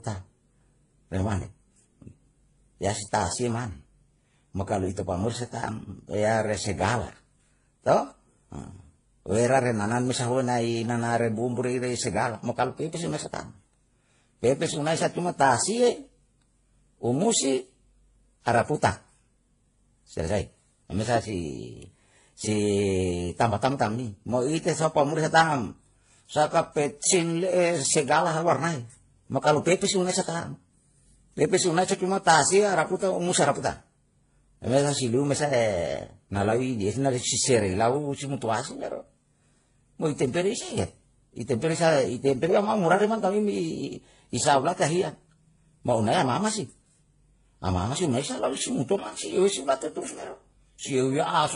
re mane yasi ta'sie mane mokalu ite pamusa tam yare segala to? wera re nanan me suwe nai nanare bumbu re iren segala mau pepesi se me tam, pepesi unai cuma tasie, umusi, araputa, selesai. pemesa si si tamba tam ni, mo ite saha pamuri he tam saka petsi le'e, segala hal warnai, mo kalu pepesi unai sa ta, pepesi unai sa cuma tasiya, araputa, umusi, araputa, pemesa si liu me sa e na lawi liese na seri lau isismutuasi ne mero, mo itemperi saie, itemperi sae itemperi amao morari man tau imisaulata hiya maunae ama ama si, ama ama si unai sala u si mutua man si yo he si ulate turus me ro, si euya'a